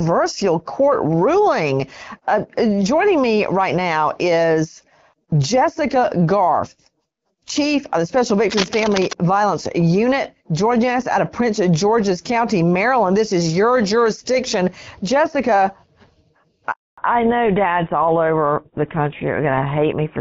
controversial court ruling. Uh, joining me right now is Jessica Garth, chief of the Special Victims Family Violence Unit, joining us out of Prince George's County, Maryland. This is your jurisdiction. Jessica, I, know dads all over the country are going to hate me for